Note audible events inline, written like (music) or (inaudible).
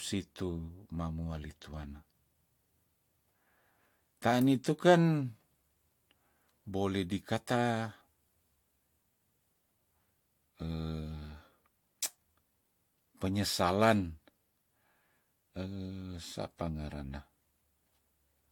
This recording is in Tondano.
situ mamuali tuanna taan nituken boleh dikata (hesitation) penyesalan (hesitation) sapa ngarenga